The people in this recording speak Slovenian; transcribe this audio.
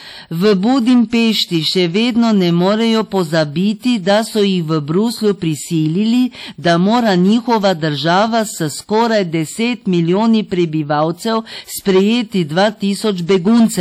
V Budimpešti še vedno ne morejo pozabiti, da so jih v Bruslju prisilili, da mora njihova država s skoraj deset milijoni prebivalcev sprejeti dva tisoč beguncev.